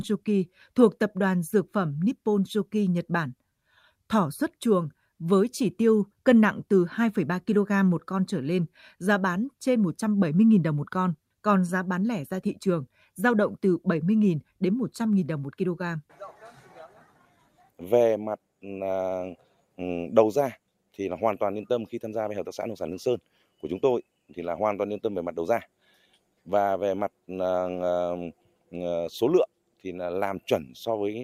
Joki thuộc tập đoàn dược phẩm Nippon Joki Nhật Bản. Thỏ xuất chuồng với chỉ tiêu cân nặng từ 2,3 kg một con trở lên, giá bán trên 170.000 đồng một con, còn giá bán lẻ ra thị trường giao động từ 70.000 đến 100.000 đồng một kg. Về mặt à, ừ, đầu ra thì là hoàn toàn yên tâm khi tham gia với hợp tác xã nông sản Lương Sơn của chúng tôi thì là hoàn toàn yên tâm về mặt đầu ra và về mặt à, à, ừ, số lượng thì là làm chuẩn so với